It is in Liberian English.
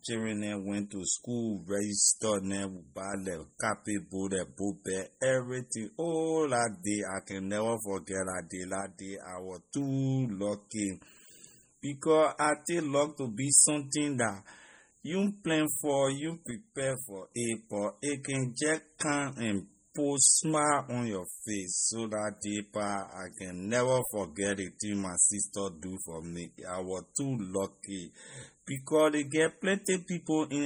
children neh went to school we register neh we buy la copy book la book bag everything ohh la day I can never forget la day, la day I wor too lucky becor I take luck to be something la you plan for you prepare for a bit a can jeh come and put smile on your face so la day pah I can never forget ley thing my sister do for me I wor too lucky becor ley get plenty people in